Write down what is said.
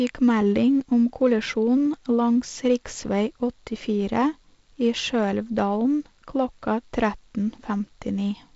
fikk melding om kollisjonen langs riksvei 84 i Skøelvdalen klokka 13.59.